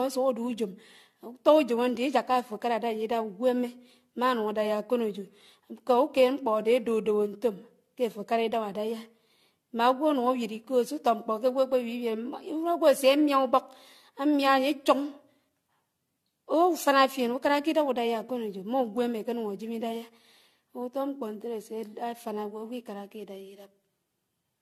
àsúk ád'ùjém, útó újóm ándé ijáká áfó kárá dáyá idáb úgwémé mánúñ ádáyà ákónójó, nkó úkéd mkpó ádé àdódóbó ñtóm ké áfó ákárá ídáb ádáyá, mnà ágwó ánúñ áwiré íkó sútó mkpó ké àgwó àkpé wiwiré ágwó àsémià úbók, ámiá ányè chóñ, úfàná fién úkárà idáb údáyá ákónójó m'ùgwèmè àkénúñ àjém idàyá, ùtó mkpó ñtéré ásé fáná ágwó ágwò ikárákè idáyá idáb